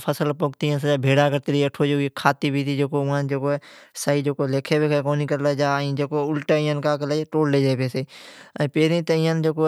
فصل بھیرا کرتی ڈی سجی کھاتی اٹھو اواجی لیکھ بھ سئی کونی کرلی جا ، این کا کری تو الٹے پیسی ٹوڑلی جائی